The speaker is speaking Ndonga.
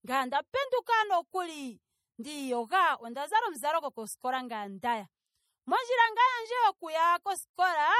Ngame onda penduka nokuli ndiiyoga. onda zala omuzalo gokoskola ngame ondaya. Mondjila ngaa yandje yokuya koskola.